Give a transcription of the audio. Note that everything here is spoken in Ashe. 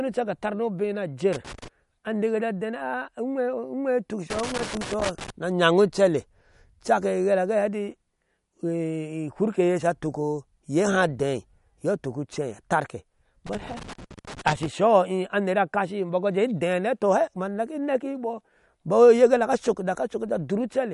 ucakee atar ni obe shi ga anɛnɛ ajee ade na aa, uŋwɛ uŋwɛ utuk ishɔhɔ uŋwɛɛ utuk ishɔhɔ ni iyana ucɛle, ucake ga dak ahɛɛ, ɛti ihwurkeye sha atuk oh iyeha adei iyɔɔ ituk ucei atarke imbɔɔ ɛti hɛɛ, ashi ishɔhɔ ti aner akashi imbɔɔ ka jee ede nina ahei eti tɔ he ma neke e nekihi bɔ, iyee ga dak ashok ajee adur ucele,